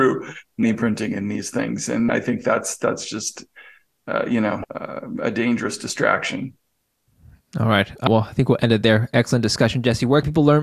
through knee printing and these things and i think that's that's just uh, you know uh, a dangerous distraction all right. well, I think we'll end it there. Excellent discussion, Jesse. Where people learn